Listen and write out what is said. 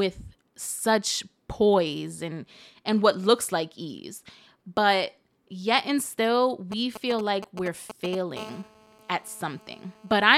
with such poise and and what looks like ease. But yet and still we feel like we're failing at something. But I'm